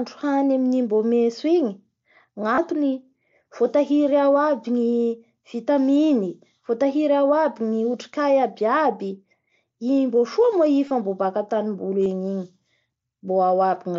hany amin'i mbo mentso igny, gnatony voatahiry ao aby ny vitaminy; votahiry ao aby ny otrikay abiaby, imbo soa moa i fa mbo baka antanimbary egny igny mbo ao aby ny